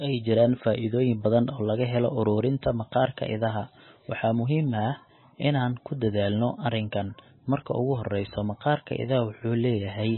ay jiraan faa'iidooyin badan oo laga helo ururinta maqaarka idaha, waxaa muhiim ah inaan ku dadaalno arrinkan. Marka ugu horreysa, maqaarka idaha wuxuu leeyahay